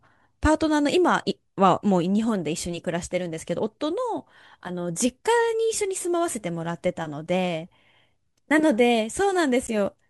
パートナーの今いはもう日本で一緒に暮らしてるんですけど、夫の、あの実家に一緒に住まわせてもらってたので、なので、そうなんですよ。